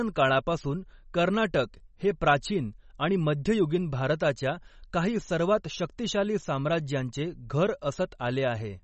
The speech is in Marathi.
पुरातनकाळापासून, कर्नाटक हे प्राचीन आणि मध्ययुगीन भारताच्या काही सर्वात शक्तिशाली साम्राज्यांचे घर असत आले आहे.